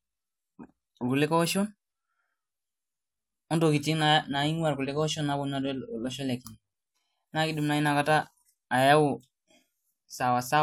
irkulikae oshon ontokiting naa naing'ua irkulikae oshon naponu atua ele osho le kenya naa kidim naai inakata ayau sawasawa